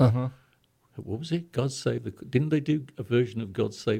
uh-huh. what was it? God Save the Didn't they do a version of God Save